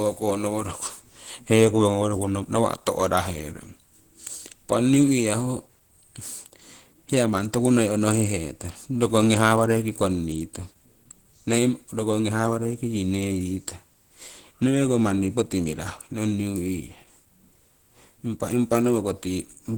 o'ko ngoworoku, hekowo ngoworoku nawa' to'raherong. Impah ong niu year ho hia manni toku noi onohihetong rokongi hawareiki konni tong rokong hawarieki neeyitong. Enekeko manni poti mirahu ong niu year impa nowoko tii